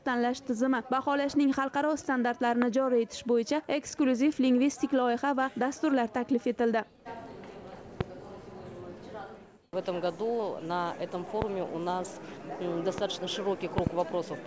tanlash tizimi baholashning xalqaro standartlarini joriy etish bo'yicha eksklyuziv lingvistik loyiha va dasturlar taklif etildi В этом году на этом форуме у нас достаточно широкий круг вопросов,